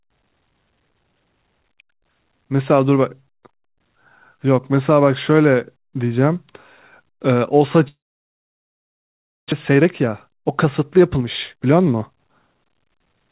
Mesela dur bak yok mesela bak şöyle diyeceğim. Ee, o saçı seyrek ya. O kasıtlı yapılmış biliyor musun?